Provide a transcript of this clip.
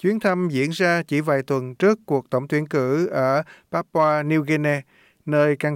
Chuyến thăm diễn ra chỉ vài tuần trước cuộc tổng tuyển cử ở Papua New Guinea, nơi căng